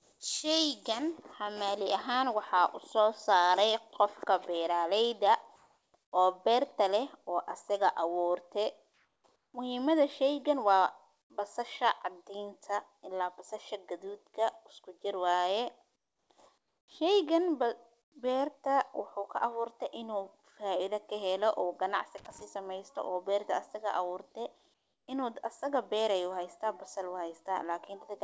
Sheygan hamali ahan waxa u sare qof beraleyda ah. Muhimada sheygan waa basasha cadinka ila basasha gadudka isku jir waye, sheygan ila berta wuxu u aburte inu berta faido kahelo oo ganacsi kasamesto ,iyagana